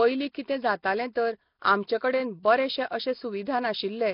पयलीं कितें जातालें तर, आमचे कडेन बरेशे अशे सुविधा नाशिल्ले.